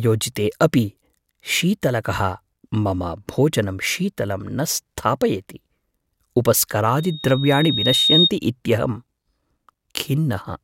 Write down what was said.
समायोजयिते अपि शीतलकः मम भोजनं शीतलं न स्थापयति, उपस्करादिद्रव्याणि विनश्यन्ति इत्यहं खिन्नः